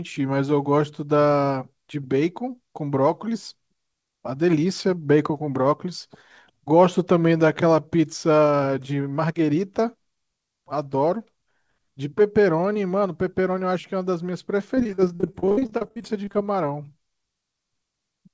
mentir, mas eu gosto da de bacon com brócolis. Uma delícia, bacon com brócolis. Gosto também daquela pizza de marguerita. Adoro. De pepperoni, mano, pepperoni eu acho que é uma das minhas preferidas, depois da pizza de camarão.